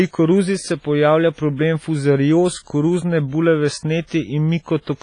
koruzi se pojavlja problem fuzarioz, koruzne bulave sneti in mikotoksinov.